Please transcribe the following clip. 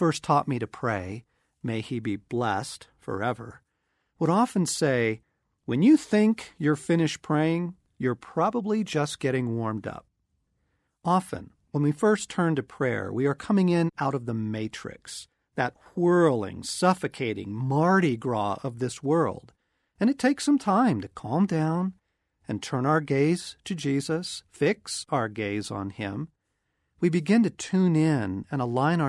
first taught me to pray, may he be blessed forever, would often say, When you think you're finished praying, you're probably just getting warmed up. Often, when we first turn to prayer, we are coming in out of the matrix, that whirling, suffocating Mardi Gras of this world, and it takes some time to calm down and turn our gaze to Jesus, fix our gaze on Him, we begin to tune in and align